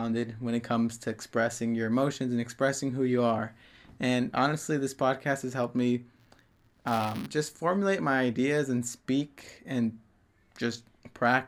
rounded when it comes to expressing your emotions and expressing who you are. And honestly, this podcast has helped me um, just formulate my ideas and speak and just